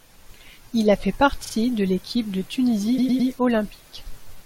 Il a fait partie de l'équipe de Tunisie olympique.